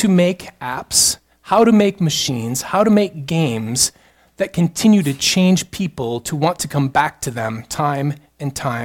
make apps, how to make machines, how to make games that continue to change people to want to come back to them time and time